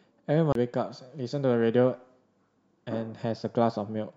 every morning wake ups listen to the radio and has a glass of milk